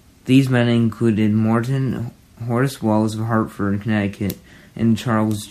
These men included Morton, Horace Wells of Hartford, Connecticut, and Charles